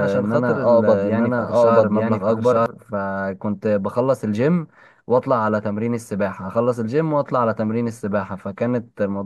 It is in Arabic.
عشان خاطر ال- ان انا اقبض يعني في اخر شهر مبلغ اكبر فكنت بخلص الجيم واطلع على تمرين السباحه اخلص الجيم واطلع على تمرين السباحه فكانت الموضوع